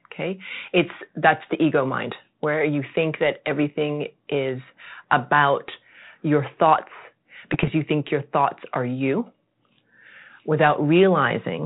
Okay, it's that's the ego mind where you think that everything is about your thoughts because you think your thoughts are you without realizing